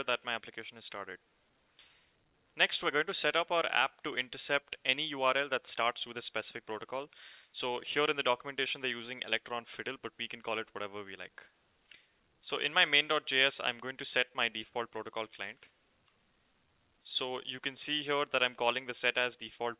that my application is started. Next, we're going to set up our app to intercept any URL that starts with a specific protocol. So here in the documentation, they're using Electron Fiddle, but we can call it whatever we like. So in my main.js, I'm going to set my default protocol client. So you can see here that I'm calling the set as default